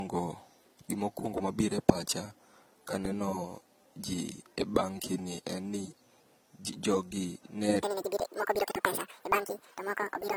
gimokwongo mabire pacha kaneno ji e bank ni en ni jogi nere ni ne moko biro keto pesa e banki to moko obiro